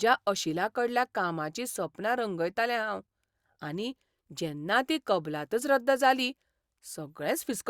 अशिलाकडल्या कामाचीं सपनां रंगयतालें हांव आनी जेन्ना ती कबलातच रद्द जाली, सगळेंच फिसकटलें.